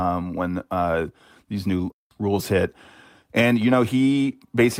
um, when uh, these new rules hit. And you know, he basically